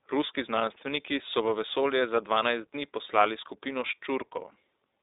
Ruski znanstveniki so v vesolje za dvanajst dni poslali skupino ščurkov.